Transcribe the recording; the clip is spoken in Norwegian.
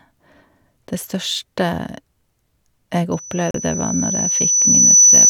Det største jeg opplevde, var når jeg fikk mine tre